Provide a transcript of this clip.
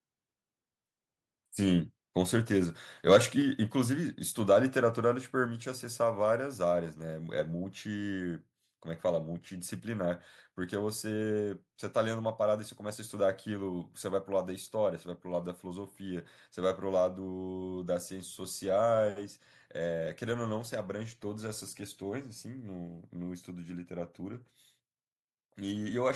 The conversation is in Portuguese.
Sim, com certeza. Eu acho que, inclusive, estudar literatura ela te permite acessar várias áreas, né? É multi. Como é que fala? Multidisciplinar. Porque você, você tá lendo uma parada e você começa a estudar aquilo, você vai pro lado da história, você vai pro lado da filosofia, você vai pro lado das ciências sociais. É, querendo ou não, você abrange todas essas questões, assim, no, no estudo de literatura. E, e eu acho